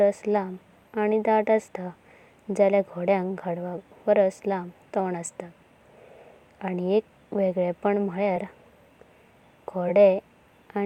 लाम्ब आनी दांता असतात जाले यार घोड्यांक गाढवापरस लाम्ब तोंड असता। आनी एक वेगळेपण म्हळ्यांर घोडे